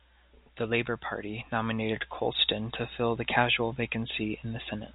The Labor Party nominated Colston to fill the casual vacancy in the Senate.